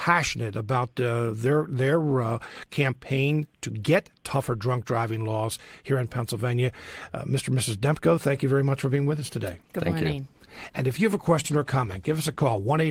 passionate about uh, their their uh, campaign to get tougher drunk driving laws here in Pennsylvania. Mr. and Mrs. Demko, thank you very much for being with us today. Good thank morning. You. And if you have a question or comment, give us a call 1